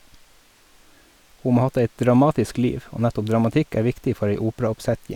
Ho må ha hatt eit dramatisk liv, og nettopp dramatikk er viktig for ei operaoppsetjing.